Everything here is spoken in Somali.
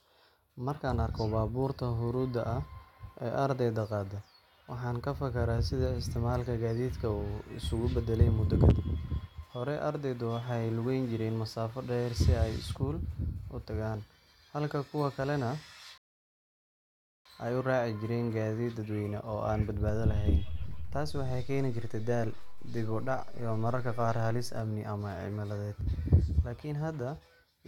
Markaan arko baabuurtaan huruudda ah ee ardayda qaada, waxaan ka fakaraa sida isticmaalka gaadiidkan uu isugu beddelay muddo kadib. Hore, arday badan waxay lugeyn jireen masaafo dheer si ay school u tagaan, halka kuwo kalena ay u raaci jireen gaadiid dadweyne oo aan badbaado lahayn. Taasi waxay keeni jirtay daal, dib u dhac iyo mararka qaar halis amni ama cimiladeed. Laakiin hadda,